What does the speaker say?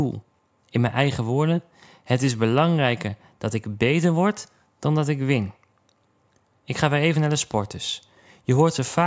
doel. In mijn eigen woorden: Het is belangrijker dat ik beter word dan dat ik win. Ik ga weer even naar de sporters. Je hoort ze vaak